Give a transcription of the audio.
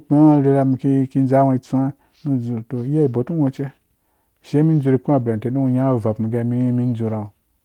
kpɛɛgho arorha mu ki dza ngho tsũwã nu dzur to yiya bor nu nghoce shiya mum dzur kuwa beleteli ngho nya uwau mum gee mum dzura